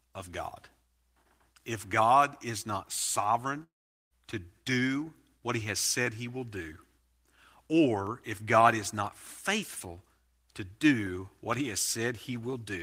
of God. If God is not sovereign to do what he has said he will do, or if God is not faithful to do what he has said he will do,